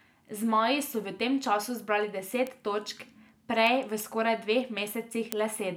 Zmaji so v tem času zbrali deset točk, prej v skoraj dveh mesecih le